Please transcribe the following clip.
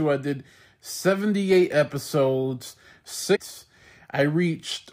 I did 78 episodes, minutes. I reached